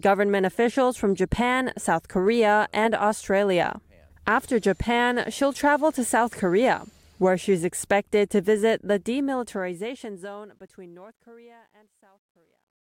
government officials from Japan, South Korea, and Australia. After Japan, she'll travel to South Korea, where she's expected to visit the demilitarization zone between North Korea and South Korea.